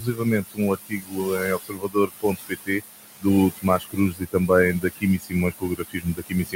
inclusivamente um artigo em observador.pt do Tomás Cruz e também da Kimi Simões, com o grafismo da Kimi Simões,